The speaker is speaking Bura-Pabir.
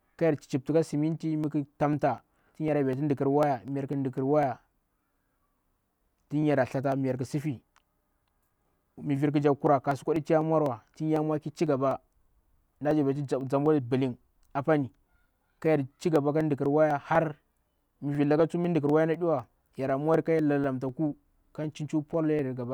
Kayar chirpta ka simmita mi khitamta, tin yira bai tu dikhir waya mi yarkhi dirkhi waya, tin yira thsatami yar khi sifi mi virkjan kura kasuku ti yaɗa mwa wa. Tir ya mwa ki cigaba na baitu jambpoo nyamb ni bilin. kayar cigaba ka dirwa har, mi vilala tsuwa mi dikr waya diwa yira mwan kayar lalamta ku kan a paulyare